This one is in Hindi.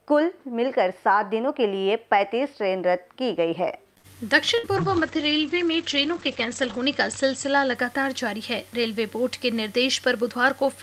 कुल मिलकर सात दिनों के लिए पैंतीस ट्रेन रद्द की गई है दक्षिण पूर्व मध्य रेलवे में ट्रेनों के कैंसिल होने का सिलसिला लगातार जारी है रेलवे बोर्ड के निर्देश पर बुधवार को